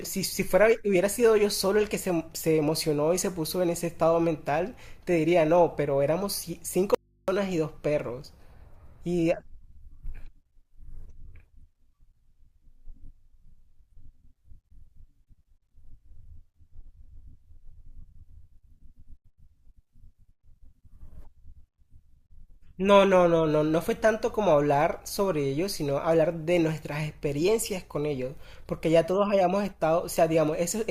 si, si fuera, hubiera sido yo solo el que se, se emocionó y se puso en ese estado mental, te diría no, pero éramos ci- cinco personas y dos perros. Y No, no, no, no, no fue tanto como hablar sobre ellos, sino hablar de nuestras experiencias con ellos, porque ya todos hayamos estado, o sea, digamos, eso,